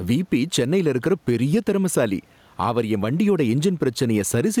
VP சென்னைல இருக்கற பெரிய திறமசாலி, அவரு என்வண்டியோட என்ஜின் பிரச்சனைய